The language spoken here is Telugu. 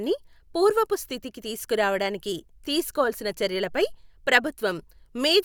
పూర్వపు స్థితికి తీసుకురావడానికి తీసుకోవలసిన చర్యలపై ప్రభుత్వం